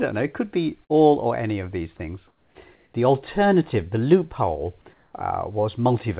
don't know. It could be all or any of these things. The alternative, the loophole, uh, was multiverse